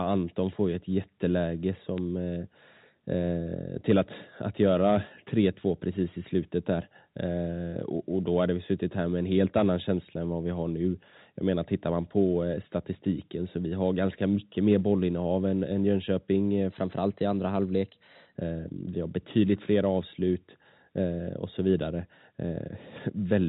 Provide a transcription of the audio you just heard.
Anton får ju ett jätteläge som, eh, eh till att, att göra 3-2 precis i slutet där. Eh, och, och, då hade vi suttit här med en helt annan känsla än vad vi har nu. Jag menar, tittar man på eh, statistiken så vi har ganska mycket mer bollinnehav än, än Jönköping, eh, framförallt i andra halvlek. Eh, vi har betydligt fler avslut eh, och så vidare. Eh, väldigt